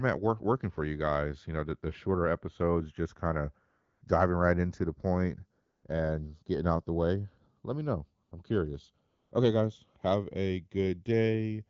format work, working for you guys? You know the, the shorter episodes, just kind of diving right into the point and getting out the way. Let me know. I'm curious. Okay, guys, have a good day.